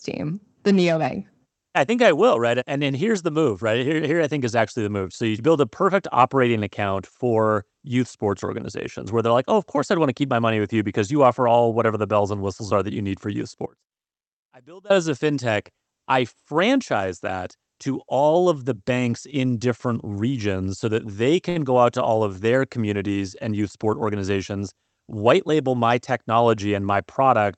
team, the neobank. I think I will, right? And then here's the move, right? Here, here I think is actually the move. So you build a perfect operating account for youth sports organizations where they're like, oh, of course I'd want to keep my money with you because you offer all whatever the bells and whistles are that you need for youth sports. that as a fintech. I franchise that to all of the banks in different regions so that they can go out to all of their communities and youth sport organizations, white label my technology and my product,